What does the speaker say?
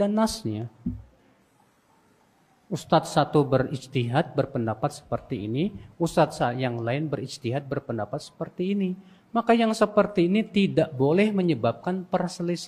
ada nasnya. Ustadz satu berijtihad berpendapat seperti ini, ustadz yang lain berijtihad berpendapat seperti ini. Maka yang seperti ini tidak boleh menyebabkan perselisihan.